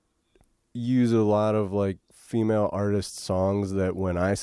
use a lot of like female artist songs that when I